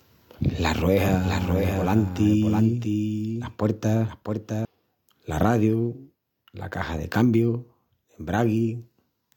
Las rueas, el volanti, las puertas, l’arradiu, la caxa de cambius, l'embragui….